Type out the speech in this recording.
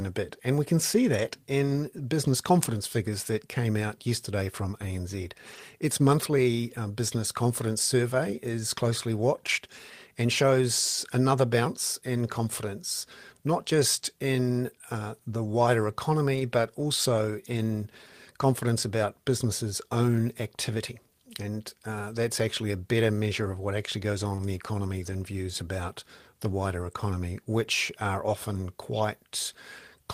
a bit, and we can see that in business confidence figures that came out yesterday from ANZ. Its monthly um, business confidence survey is closely watched, and shows another bounce in confidence, not just in uh, the wider economy, but also in confidence about businesses' own activity. And uh, that's actually a better measure of what actually goes on in the economy than views about the wider economy, which are often quite